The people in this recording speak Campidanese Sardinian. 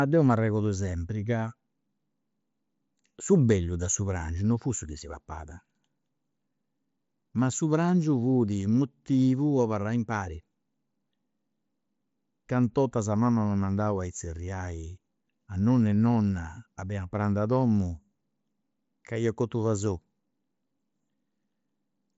deu m'arregordu sempri ca su bellu de su prangiu non fut su chi si papat ma su prangiu fut u' motivu po abarrai impari. cantu 'ortas mama m'at mandau a izerriai a nonnu e nonna a beni a prandi a domu, ca ia cotu fasou,